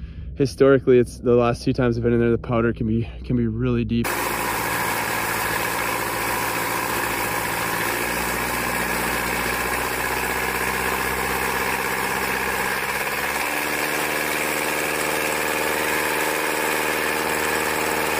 historically, it's the last two times I've been in there, the powder can be can be really deep.